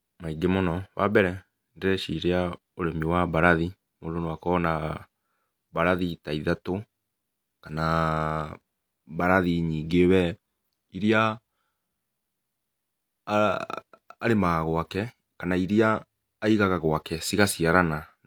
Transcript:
maingĩ mũno. Wa mbere ndĩreciria ũrĩmi wa mbarathi, mũndũ no akorwo nambarathi ta ithatũ, kana mbarathi nyingĩ we, iria arĩmaga gwake kana iria aigaga gwake cigaciarana